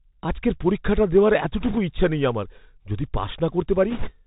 আজকের পরীক্ষাটা দেওয়ার এতটুকু ইচ্ছা নেই আমার। যদি পাশ না করতে পারি?